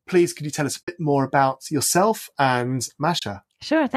please, could you tell us a bit more about yourself and MaCher? Sure.